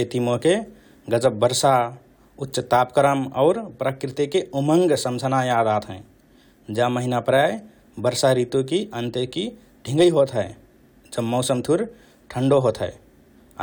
मोके गजब वर्षा, उच्च तापक्रम और प्रकृतिके उमङ्ग सम्झना याद आत हएँ । जा महिना प्रायः वर्षा ऋतुकि अन्त्यकि ढिंगइ होत हए, जब मौसम थुर ठन्डो होत हए ।